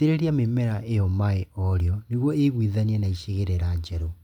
Itĩrĩria mĩmera ĩyo maĩĩ o rĩo nĩguo ĩiguithanie na icigĩrĩra njerũ